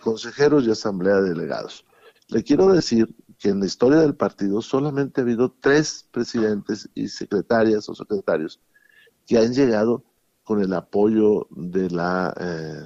consejeros y asamblea de delegados. Le quiero decir que en la historia del partido solamente ha habido tres presidentes y secretarias o secretarios que han llegado con el apoyo de la eh,